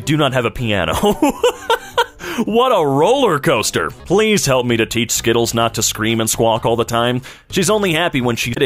do not have a piano. What a roller coaster! Please help me to teach Skittles not to scream and squawk all the time. She's only happy when she's sitting